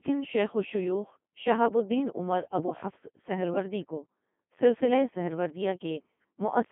لیکن شیخ الشیوخ شہاب الدین عمر ابو حفص سہروردی کو سلسلۂ سہروردیہ کے مؤسسِ